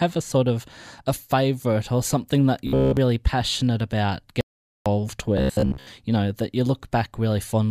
have a sort of a favourite or something that you're really passionate about getting involved with and, you know, that you look back really fondly